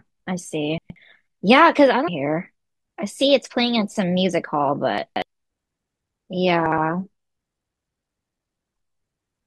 I see. Yeah, because I don't here. I see it's playing at some music hall, but yeah.